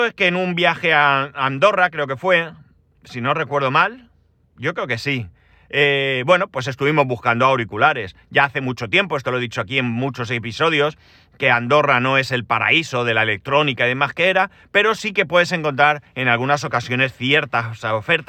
es que en un viaje a Andorra, creo que fue, si no recuerdo mal, yo creo que sí. Eh, bueno, pues estuvimos buscando auriculares. Ya hace mucho tiempo, esto lo he dicho aquí en muchos episodios, que Andorra no es el paraíso de la electrónica y demás que era, pero sí que puedes encontrar en algunas ocasiones ciertas ofertas,